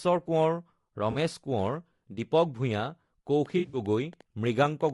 Konwar Ramesh Konwar Dipak Bhuyan Kaushik Gogoi Mriganka